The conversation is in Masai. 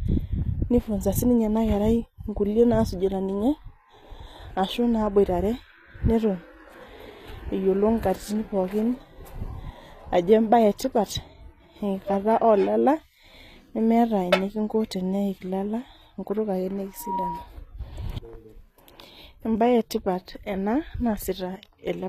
ninye ashu naboitare neton nkolongi polki ajo embae etipat teneik ilala enkutuk embae etipat easita